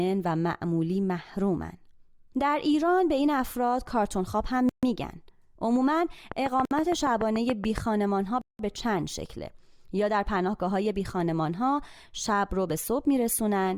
و معمولی محرومن. در ایران به این افراد کارتون خواب هم میگن. عموما اقامت شبانه بی ها به چند شکله. یا در پناهگاه های بی ها شب رو به صبح میرسونن